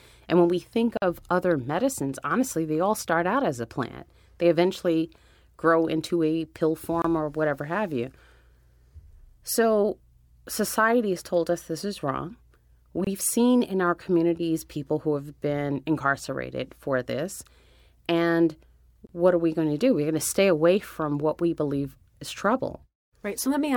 And when we think of other medicines, honestly, they all start out as a plant. They eventually grow into a pill form or whatever have you. So society has told us this is wrong. We've seen in our communities people who have been incarcerated for this. And what are we going to do? We're going to stay away from what we believe is trouble. Right. So let me